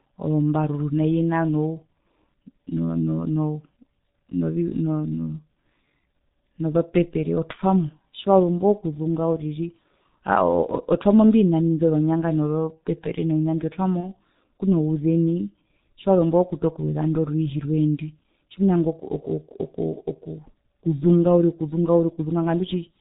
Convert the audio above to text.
oumbaruru naiye nao noo no no no no`vi no nozopepere otwamo aahaa otwamo mbi ovina mbi indo zonyanga nozopepere novina mbio otwamo kunouze nai tjiwambo ookuta okuweza indo rwiihi rwee ndwi tjimuna oku oku okuzunga okuzunga okuzunga uriri ngandu tjii